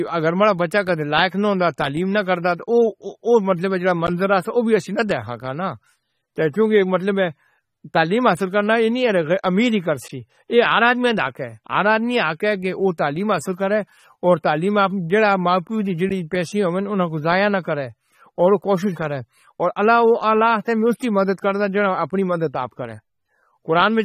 اگر بچے دے لائق نہ ہوندا، تعلیم نہ کردا۔ تاں اوہ مطلب منظر اے اوہ وی ایسے نہ دیکھا نہ۔ چونکہ مطلب اے تعلیم حاصل کرنا ایہ نئیں کہ امیر ہی کر سکدے۔ ایہ ہر آدمی دا اے، ہر آدمی دا اے کہ اوہ تعلیم حاصل کرے تے تعلیم جو ماں دے پیسے ہون گے اُنہاں نوں ضائع نہ کرے تے کوشش کرے تے اللہ اوہ اللہ اُس دی مدد کر دینا اپنی مدد آپ کرن۔ قرآن وچ